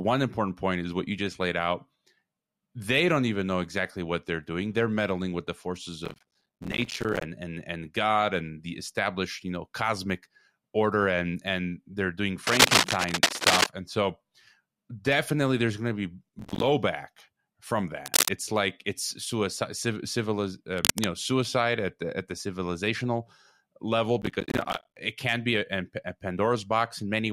One important point is what you just laid out. They don't even know exactly what they're doing. They're meddling with the forces of nature and and and God and the established you know cosmic order and and they're doing Frankenstein stuff. And so definitely there's going to be blowback from that. It's like it's suicide, civ, civiliz, uh, you know, suicide at the at the civilizational level because you know it can be a, a Pandora's box in many